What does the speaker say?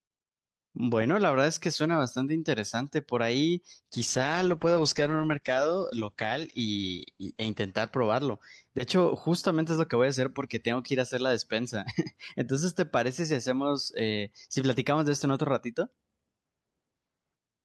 Bueno, la verdad es que suena bastante interesante. Por ahí quizá lo pueda buscar en un mercado local y, y- e intentar probarlo. De hecho, justamente es lo que voy a hacer porque tengo que ir a hacer la despensa. Entonces, ¿te parece si hacemos, eh, si platicamos de esto en otro ratito?